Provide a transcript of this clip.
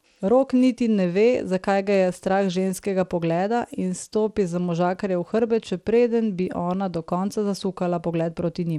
Rok niti ne ve, zakaj ga je strah ženskinega pogleda, in stopi za možakarjev hrbet, še preden bi ona do konca zasukala pogled proti